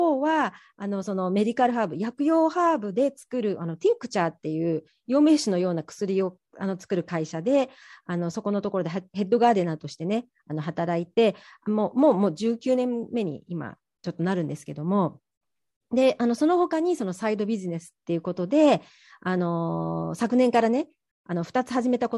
方はあのそのメディカルハーブ薬用ハーブで作るあのティンクチャーっていう陽明酒のような薬をあの作る会社であのそこのところでヘッドガーデナーとしてねあの働いてもうもうもう19年目に今ちょっとなるんですけども。であのその他にそのサイドビジネスっていうことで、あの昨年からねあの2つ始めたこ